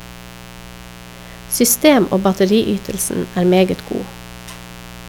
System- og batteriytelsen er meget god.